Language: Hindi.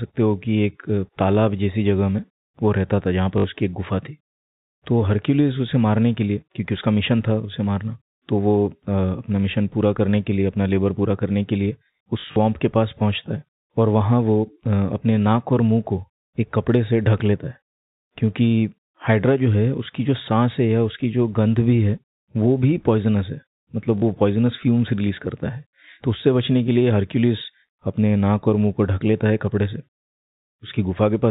सकते हो कि एक तालाब जैसी जगह में वो रहता था जहाँ पर उसकी एक गुफा थी तो हरक्यूलिस उसे मारने के लिए क्योंकि उसका मिशन था उसे मारना तो वो अपना मिशन पूरा करने के लिए अपना लेबर पूरा करने के लिए उस स्वॉम्प के पास पहुँचता है और वहाँ वो अपने नाक और मुंह को एक कपड़े से ढक लेता है क्योंकि हाइड्रा जो है उसकी जो सांस है या उसकी जो गंध भी है वो भी पॉइजनस है मतलब वो पॉइजनस फ्यूम्स रिलीज़ करता है तो उससे बचने के लिए हरक्यूलिस अपने नाक और मुंह को ढक लेता है कपड़े से उसकी गुफा के पास